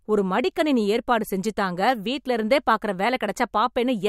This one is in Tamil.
ஒரு மடிக்கணினி ஏற்பாடு செஞ்சு தாங்க, வீட்ல இருந்தே பாக்கிற வேலை கிடைச்சா பாப்பேன்னு